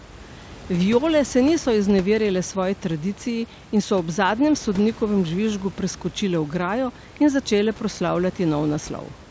Viole se niso izneverile svoji tradiciji in so ob zadnjem sodnikovem žvižgu preskočile ograjo in začele proslavljati nov naslov.